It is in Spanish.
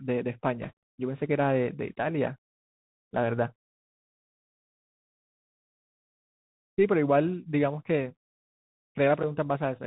de, de- de España. Yo pensé que era de, de Italia, la verdad. Sí, pero igual, digamos que creé la pregunta en base a eso